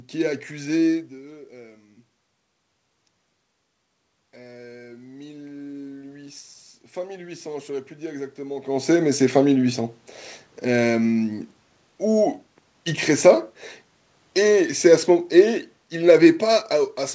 qui est accusé de euh, euh, 1800 fin 1800, je ne saurais plus dire exactement quand c'est, mais c'est fin 1800. Euh, où il crée ça. Et c'est à ce moment et il n'avait pas à, à ce